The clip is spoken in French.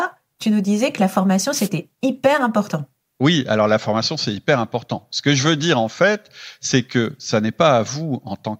tu nous disais que la formation, c'était hyper important. Oui, alors la formation, c'est hyper important. Ce que je veux dire, en fait, c'est que ça n'est pas à vous, en tant